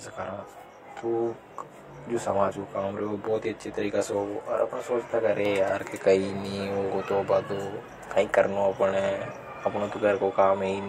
से करा तो समाज को काम बढ़िया अच्छी तरीका से होंगे। आर अपन सोच ला की कई नी यार होगें तो होभ दो। कई करणी अपन है अपनों तो घर को काम है ही